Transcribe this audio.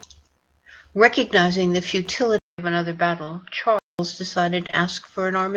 Recognising the futility of another battle, Charles decided to ask for an